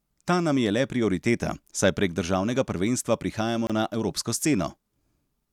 Ta nam je le prioriteta, saj prek državnega prvenstva prihajamo na evropsko sceno.